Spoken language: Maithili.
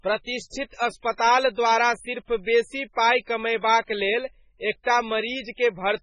प्रतिष्ठित अस्पताल द्वारा सिर्फ बेसी पाइ कमयबाक लेल एकटा मरीजकेँ भर्ती